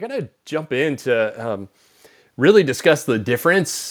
gonna jump into um, really discuss the difference